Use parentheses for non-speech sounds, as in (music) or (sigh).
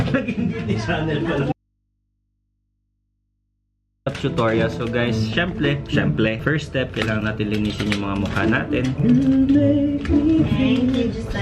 Naging beauty channel pa lang. makeup tutorial. So guys, syempre, syempre, first step, kailangan natin linisin yung mga mukha natin. Thank (laughs) you,